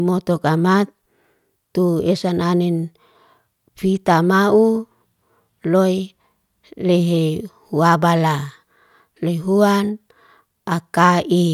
wolimotuk kamat tu esa anin fita ma'u. Loy lehe wabala, lehuan akai,